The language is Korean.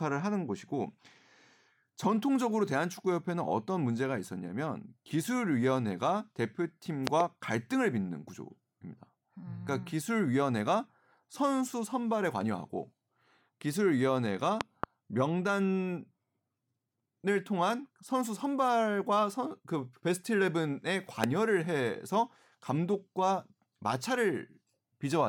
역할을 하는 곳이고 전통적으로 대한축구협회는 어떤 문제가 있었냐면 기술위원회가 대표팀과 갈등을 빚는 구조입니다. 그러니까 음. 기술위원회가 선수 선발에 관여하고 기술위원회가 명단을 통한 선수 선발과 선, 그 베스트 11에 관여를 해서 감독과 마찰을